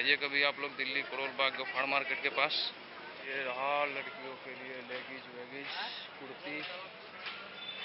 आइए कभी आप लोग दिल्ली करोल बाग फाड़ मार्केट के पास ये रहा लड़कियों के लिए लेगीज वेगीज कुर्ती